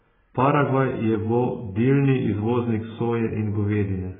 Paragvaj je vodilni izvoznik soje in govedine.